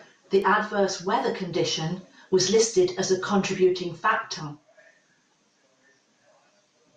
The adverse weather condition was listed as a contributing factor.